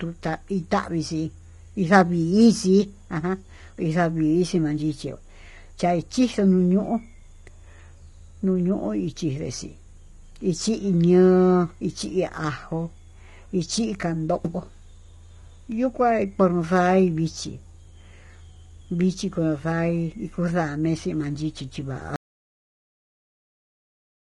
uta vitaví chí, injavixi ajan injavixi mayichió chai yixuu ñuño'o nuño'o iki vexhi ichi iño'o ini hi ajo ichi kando'ó yuu kuair vuxar ichí, vichí ko'o njaí undamixhi madixhi va'a